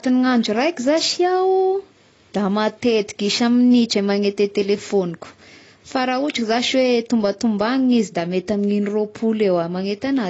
andro raiky zashy iaho da matetiky, isa-minitry magnety a telefogniko fa raha ohatra zashy hoe tombatombagnan'izy da mety amin'igny roapolo eo aho magnety anazy